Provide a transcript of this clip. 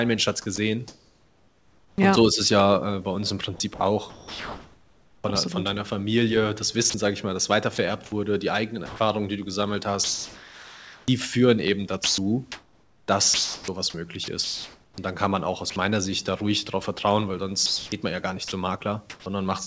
Mensch hat es gesehen. Ja. Und so ist es ja äh, bei uns im Prinzip auch. Also von, Absolut. von deiner Familie, das Wissen, sage ich mal, das weitervererbt wurde, die eigenen Erfahrungen, die du gesammelt hast, die führen eben dazu, dass sowas möglich ist. Und dann kann man auch aus meiner Sicht da ruhig drauf vertrauen, weil sonst geht man ja gar nicht zum Makler, sondern macht es